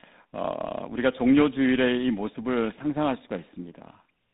어, 우리가 종료 주일의 이 모습을 상상할 수가 있습니다.